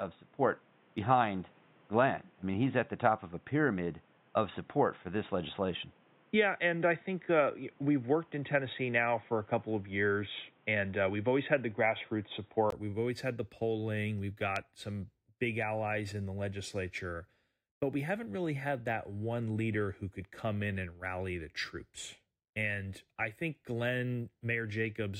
of support behind Glenn. I mean, he's at the top of a pyramid of support for this legislation. Yeah, and I think uh, we've worked in Tennessee now for a couple of years, and uh, we've always had the grassroots support. We've always had the polling. We've got some big allies in the legislature, but we haven't really had that one leader who could come in and rally the troops. And I think Glenn Mayor Jacobs